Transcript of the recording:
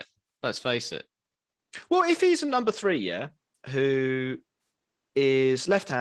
Let's face it. Well, if he's a number three, yeah, who is